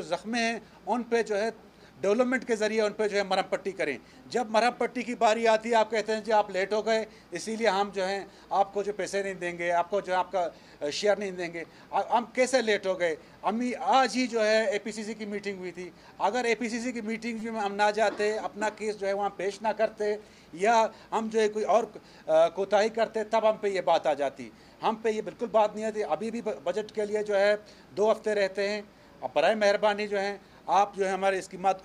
जख्मे हैं उन पे जो है डेवलपमेंट के ज़रिए उन पर जो है मरम पट्टी करें जब मरम पट्टी की बारी आती है आप कहते हैं जी आप लेट हो गए इसीलिए हम जो हैं आपको जो पैसे नहीं देंगे आपको जो आपका शेयर नहीं देंगे हम कैसे लेट हो गए अम्मी आज ही जो है एपीसीसी की मीटिंग हुई थी अगर एपीसीसी की मीटिंग में हम ना जाते अपना केस जो है वहाँ पेश ना करते या हम जो है कोई और कोताही करते तब हम पे ये बात आ जाती हम पे ये बिल्कुल बात नहीं आती अभी भी बजट के लिए जो है दो हफ्ते रहते हैं अब बर मेहरबानी जो है आप जो है हमारे इस्कीम